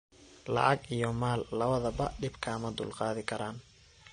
Lacag iyo maal lawadhaba dib kama dulqadikaran.